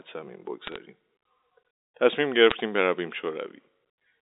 زمین بگذاریم تصمیم گرفتیم برویم شوروی